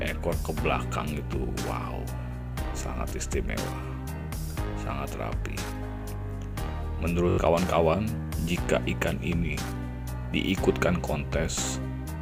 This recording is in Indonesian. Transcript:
ekor ke belakang itu wow, sangat istimewa, sangat rapi. Menurut kawan-kawan, jika ikan ini diikutkan kontes,